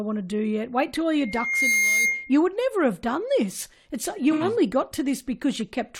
want to do yet. Wait till all your ducks in a row. You would never have done this. It's you Hmm. only got to this because you kept